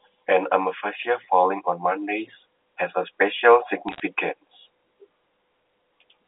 An Amavasya falling on Mondays has a special significance.